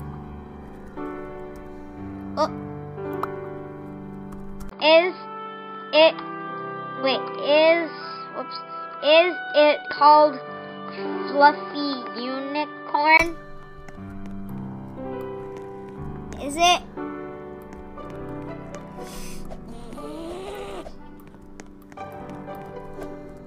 Oh. Is it... Wait, is... Whoops. Is it called Fluffy Unicorn? Is it?